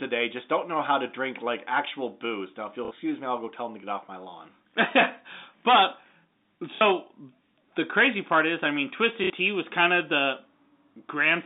today just don't know how to drink like actual booze. Now, if you'll excuse me, I'll go tell them to get off my lawn. but so the crazy part is, I mean, Twisted Tea was kind of the grandfather